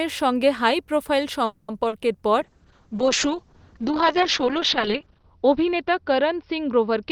সঙ্গে high profile সম্পর্কের পর, বসু দু হাজার ষোলো সালে অভিনেতা করণ সিং গ্রোভারকে